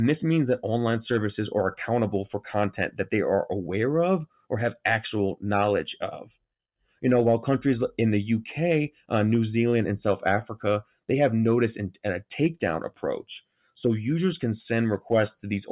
And this means that online services are accountable for content that they are aware of or have actual knowledge of. You know, while countries in the UK, uh, New Zealand, and South Africa, they have notice and, and a takedown approach. So users can send requests to these